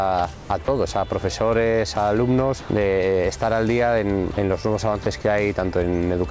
todos, a profesores, a alumnos, de estar al día en, en, los nuevos avances que hay, tanto en